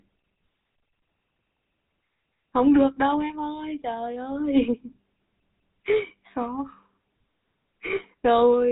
không được đâu em ơi trời ơi khó Rồi